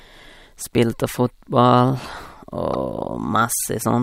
Spilte fotball og masse